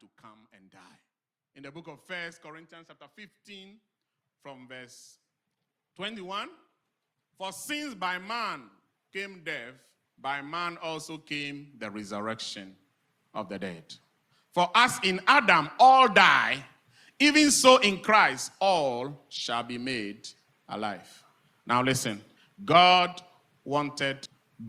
to come and die. In the book of First Corinthians, chapter 15, from verse 21 For since by man came death, by man also came the resurrection of the dead. For as in Adam all die, even so in Christ all shall be made alive. Now listen, God wanted